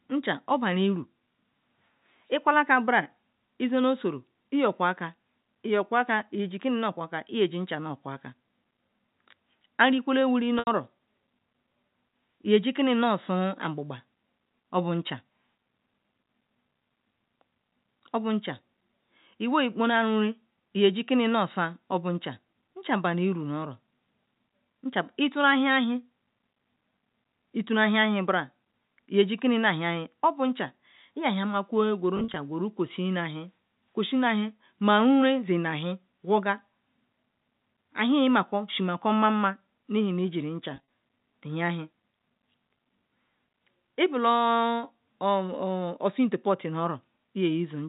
nchan bani ru eguar bala aker izenne osoro iyaji kini nu quar aker iji chan anu rikwele wiri nuoro iya jikini nu osum an gban iya jikini obol nchanlwoi kpola runne iya jikini ni sun obochan eturan hanhin iya jikini nna hen hen obo chan iya huru nchan kwushin nu hen ma runue zin nu nahen whorgal inneshin mmama l hen nu ljirichan henhin ibela osun itakport iya jichan